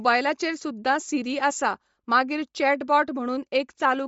मोबायलाचेर सुद्दां सिरी आसा, मागीर चॅटबॉट म्हणून एक चालू